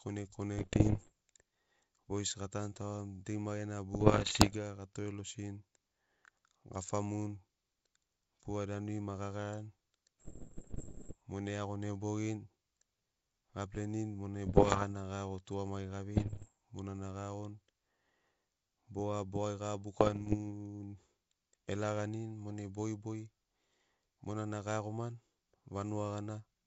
connect connectin. Bois ga tanu tagoni dei ma gena bua siga ga tore losirini ga famuni bua danuri ma ga garani monai e iagoni e bogini ga plenini monai boga gana ga iago tugamagiri ga veini monana ga iagoni boga bogai ga bukani mu. Elaganini monai bogi bogi monana ga iagomani vanuga gana.